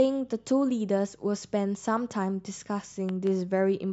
think the two leaders will spend some time discussing this very